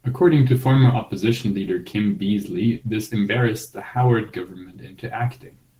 According to former opposition leader Kim Beazley, this embarrassed the Howard government into acting.